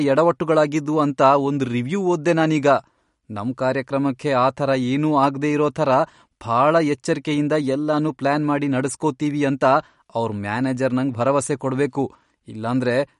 ಯಡವಟ್ಟುಗಳಾಗಿದ್ವು ಅಂತ ಒಂದ್ ರಿವ್ಯೂ ಓದ್ದೆ ನಾನೀಗ. ನಮ್ ಕಾರ್ಯಕ್ರಮಕ್ಕೆ ಆಥರ ಏನೂ ಆಗ್ದೇ ಇರೋ ಥರ ಭಾಳ ಎಚ್ಚರ್ಕೆಯಿಂದ ಎಲ್ಲನೂ ಪ್ಲಾನ್ ಮಾಡಿ ನಡೆಸ್ಕೊಡ್ತೀವಿ ಅಂತ ಅವ್ರ್ ಮ್ಯಾನೇಜರ್ ನಂಗ್ ಭರವಸೆ ಕೊಡ್ಬೇಕು. ಇಲ್ಲಾಂದ್ರೆ